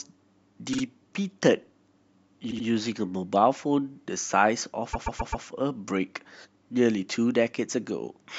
depicted using a mobile phone the size of a brick nearly two decades ago